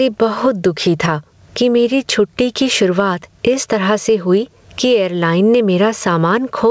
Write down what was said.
बहुत दुखी था कि मेरी छुट्टी की शुरुआत इस तरह से हुई कि एयरलाइन ने मेरा सामान खो